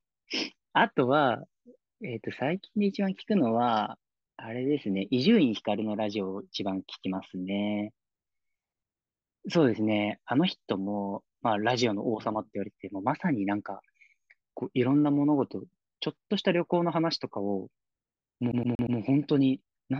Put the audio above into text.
あとは、えっと、最近で一番聞くのは、あれですね、伊集院光のラジオを一番聞きますね。そうですね、あの人も、まあ、ラジオの王様って言われてて、もうまさになんか、こう、いろんな物事、ちょっとした旅行の話とかを、もう本当に、な